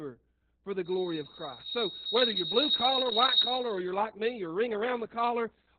for the glory of Christ. So, whether you're blue collar, white collar, or you're like me, you're ring around the collar,